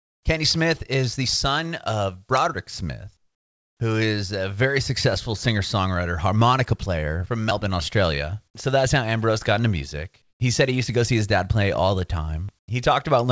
Kenny Smith is the son of Broderick Smith, who is a very successful singer songwriter, harmonica player from Melbourne, Australia. So that's how Ambrose got into music. He said he used to go see his dad play all the time. He talked about